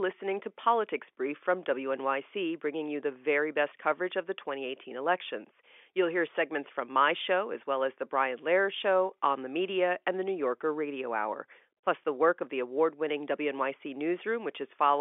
listening to Politics Brief from WNYC, bringing you the very best coverage of the 2018 elections. You'll hear segments from my show, as well as The Brian Lehrer Show, On the Media, and The New Yorker Radio Hour, plus the work of the award winning WNYC Newsroom, which is following